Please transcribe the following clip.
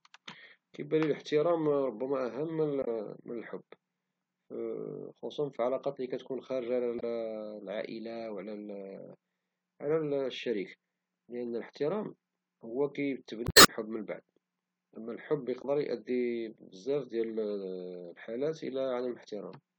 كيبان الاحترام أهم من الحب خصوصا في العلاقات لي كتكون خارجة على العائلة وعلى الشريك، لأن الاحترام هو لي كيتبنى عليه الحب من بعد، أما الحب يقدر يأدي في بزاف ديال الحالات لعدم الاحترام.